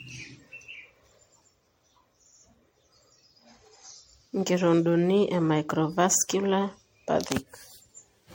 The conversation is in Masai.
Nkirondoni e microvasculopathic.